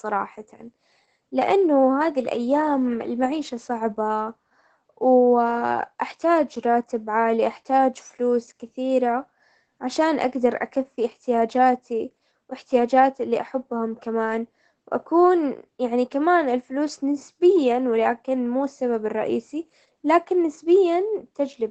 صراحة، لانه هذي الايام المعيشة صعبة. احتاج راتب عالين احتاج فلوس كثيرة عشان اقدر اكفي احتياجاتي واحتياجات اللي احبهم كمان، واكون يعني كمان الفلوس نسبيا ولكن مو السبب الرئيسي، لكن نسبيا تجلب